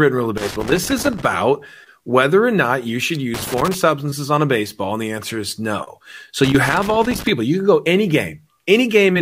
rule of baseball. This is about whether or not you should use foreign substances on a baseball, and the answer is no. So you have all these people. You can go any game, any game,